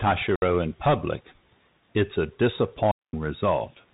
Tashiro in public, It's a disappointing result.